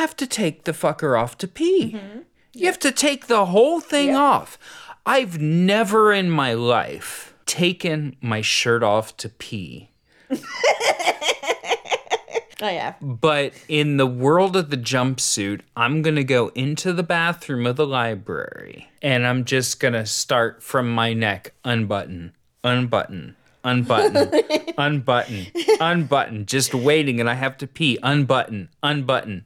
have to take the fucker off to pee. Mm-hmm. You have to take the whole thing yep. off. I've never in my life taken my shirt off to pee. Oh yeah. But in the world of the jumpsuit, I'm gonna go into the bathroom of the library and I'm just gonna start from my neck, unbutton, unbutton, unbutton, unbutton, unbutton, just waiting and I have to pee, unbutton, unbutton,